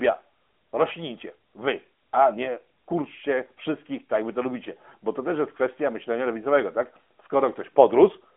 Rośnijcie. Wy. A nie kurczcie wszystkich, tak wy to lubicie. Bo to też jest kwestia myślenia lewicowego, tak? Skoro ktoś podrósł,